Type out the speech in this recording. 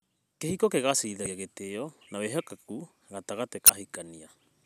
Kĩhiko kĩgacĩrithagia gĩtĩo na wĩhokeku gatagatĩ ahikania.